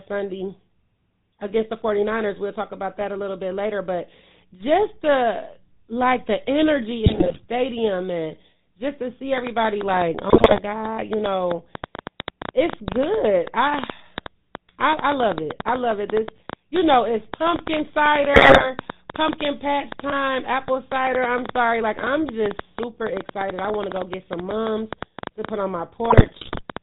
Sunday against the 49ers. We'll talk about that a little bit later, but just the like the energy in the stadium and just to see everybody like, oh my God, you know, it's good. I I, I love it. I love it. This, you know, it's pumpkin cider, pumpkin patch time, apple cider. I'm sorry. Like, I'm just super excited. I want to go get some mums to put on my porch.